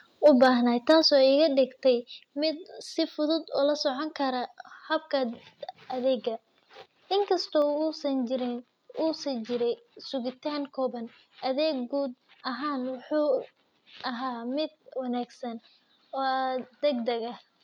u baahnaa, taas oo iga dhigtay mid si fudud ula socon kara habka adeegga. Inkasta oo uu jiray sugitaan kooban, adeegga guud ahaan wuxuu ahaa mid wanaagsan oo degdeg ah.